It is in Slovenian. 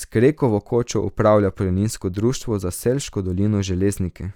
Krekovo kočo upravlja Planinsko društvo za Selško dolino Železniki.